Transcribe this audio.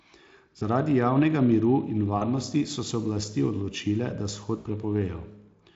Zaradi javnega miru in varnosti so se oblasti odločile, da shod prepovejo.